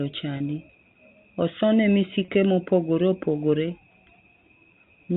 chandi. Osone misike mopogore opogore,